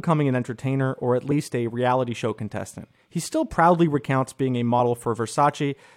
becoming an entertainer or at least a reality show contestant. He still proudly recounts being a model for Versace